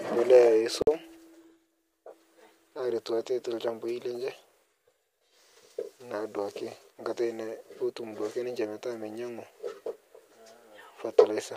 mbolea esuom aretuu atee telchampai lenshe naaduake nkatai potum duake ninshee petaa meinyang'u fertilizer